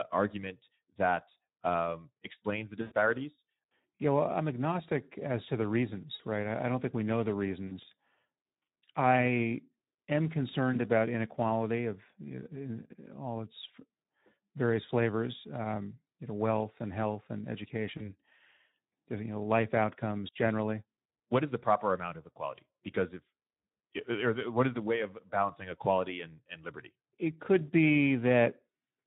argument that um, explains the disparities yeah, well, I'm agnostic as to the reasons, right? I, don't think we know the reasons. I am concerned about inequality of you know, in uh, all its various flavors, um, you know, wealth and health and education, you know, life outcomes generally. What is the proper amount of equality? Because if, uh, or the, what is the way of balancing equality and, and liberty? It could be that